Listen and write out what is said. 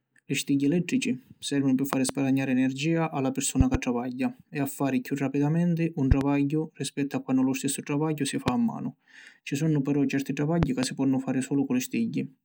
Li stigghi elettrici servinu pi fari sparagnari energia a la pirsuna ca travagghia e a fari chiù rapidamenti un travagghiu rispettu a quannu lu stissu travagghiu si fa a manu. Ci sunnu però certi travagghi ca si ponnu fari sulu cu li stigghi